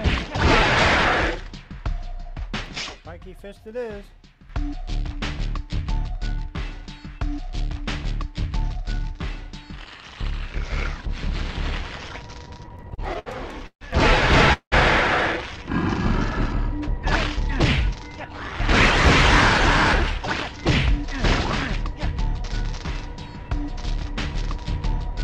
Mikey Fist it is.